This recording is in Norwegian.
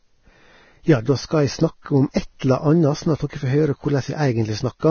Ja, da skal jeg snakke om et eller anna, sånn at dokker får høre korleis jeg egentlig snakker.